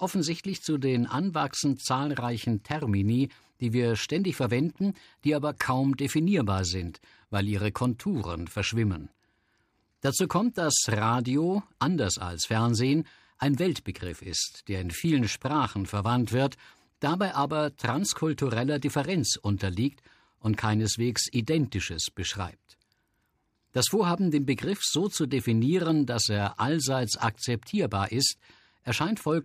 offensichtlich zu den anwachsend zahlreichen Termini, die wir ständig verwenden, die aber kaum definierbar sind, weil ihre Konturen verschwimmen. Dazu kommt, dass Radio, anders als Fernsehen, ein Weltbegriff ist, der in vielen Sprachen verwandt wird, dabei aber transkultureller Differenz unterliegt und keineswegs Identisches beschreibt. Das Vorhaben, den Begriff so zu definieren, dass er allseits akzeptierbar ist, erscheint